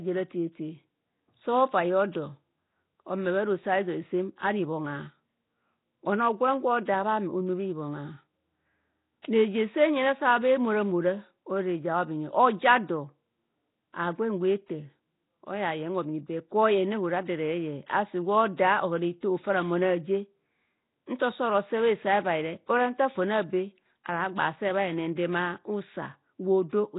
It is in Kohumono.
reje. Ratietie sa ovai hodo. Ome bharosoizoi sem. Ara ibhongha. Onoo. Gwem gwo oda bhame. Onu bha ibhonga. Reje sent ene. Sa bhe mo ra mora. Ora reje a. Obhini. Oja do, agwen. Gwe ethaa oya yeng. Hobhini, but kwa oyene. Ora ado ereye, asi gwe oda ohara. Hitho ofa ramon aaje. Nta ora ose bhase. A hevai re ora nta. Fon abe aragba see. Bha henendem usa. Gwe odo